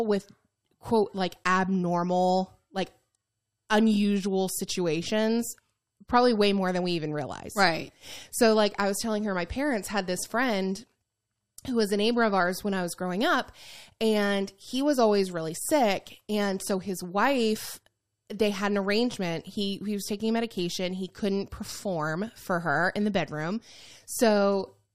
with quote like abnormal, like unusual situations probably way more than we even realize. Right. So like I was telling her my parents had this friend who was a neighbor of ours when I was growing up, and he was always really sick. And so his wife, they had an arrangement. He he was taking medication. He couldn't perform for her in the bedroom, so